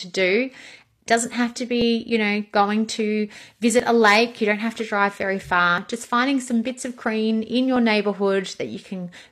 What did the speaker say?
to do doesn't have to be, you know, going to visit a lake. You don't have to drive very far. Just finding some bits of green in your neighborhood that you can